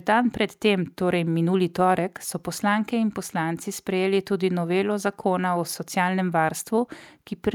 dan pred tem, torej minuli torek, so poslanke in poslanci sprejeli tudi novelo zakona o socialnem varstvu, ki